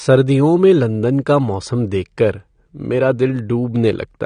सर्दियों में लंदन का मौसम देख कर मेरा दिल डूबने लगता